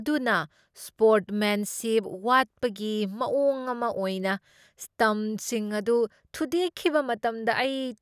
ꯑꯗꯨꯅ, ꯁ꯭ꯄꯣꯔꯠꯃꯦꯟꯁꯤꯞ ꯋꯥꯠꯄꯒꯤ ꯃꯑꯣꯡ ꯑꯃ ꯑꯣꯏꯅ, ꯁ꯭ꯇꯝꯞꯁꯤꯡ ꯑꯗꯨ ꯊꯨꯗꯦꯛꯈꯤꯕ ꯃꯇꯝꯗ ꯑꯩ